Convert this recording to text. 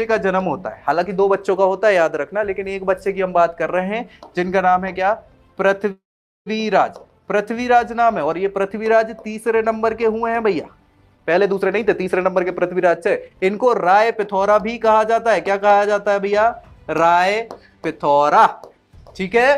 का जन्म होता है हालांकि दो बच्चों का होता है याद रखना लेकिन एक बच्चे की हम बात कर रहे हैं जिनका नाम है क्या पृथ्वीराज पृथ्वीराज नाम है और ये पृथ्वीराज तीसरे नंबर के हुए हैं भैया पहले दूसरे नहीं थे तीसरे नंबर के पृथ्वीराज थे इनको राय पिथौरा भी कहा जाता है क्या कहा जाता है भैया राय पिथौरा ठीक है